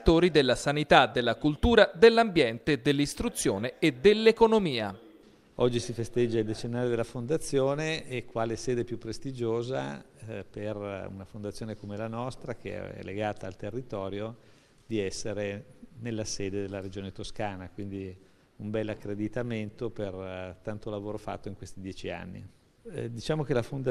settori della sanità, della cultura, dell'ambiente, dell'istruzione e dell'economia. Oggi si festeggia il decennale della fondazione e quale sede più prestigiosa eh, per una fondazione come la nostra che è legata al territorio di essere nella sede della Regione Toscana, quindi un bel accreditamento per eh, tanto lavoro fatto in questi dieci anni. Eh, diciamo che la